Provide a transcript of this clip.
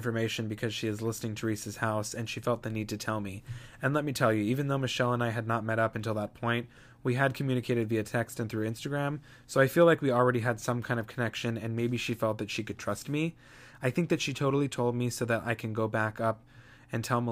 information because she is listening to Reese's house, and she felt the need to tell me. And let me tell you, even though Michelle and I had not met up until that point, we had communicated via text and through Instagram, so I feel like we already had some kind of connection, and maybe she felt that she could trust me. I think that she totally told me so that I can go back up." and tell